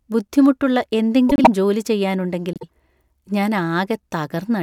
ബുദ്ധിമുട്ടുള്ള എന്തെങ്കിലും ജോലി ചെയ്യാനുണ്ടെങ്കില്‍ ഞാൻ ആകെ തകർന്നടിയും.